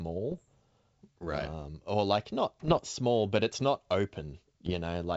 small right? Um, or like not not small, but it's not open. You know, like